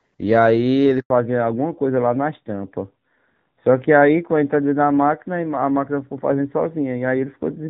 E aí ele fazia alguma coisa lá na estampa. Só que aí, com a entrada da máquina, a máquina ficou fazendo sozinha. E aí ele ficou